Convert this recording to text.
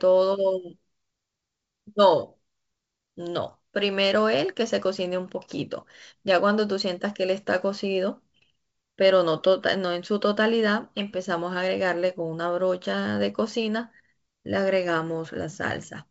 todo. No, no. Primero él que se cocine un poquito. Ya cuando tú sientas que él está cocido. pero no, tota- no en su totalidad. Empezamos a agregarle con una brocha de cocina, le agregamos la salsa